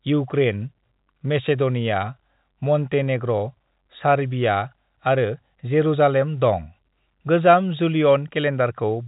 Ukraine, Macedonia, Montenegro, Serbia आरो Jerusalem दं, गोजाम जूलियन केलेन्डारखौ